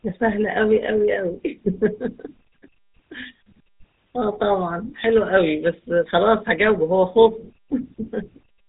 ده سهل قوي قوي قوي اه طبعا حلو قوي بس خلاص هجاوبه هو خوف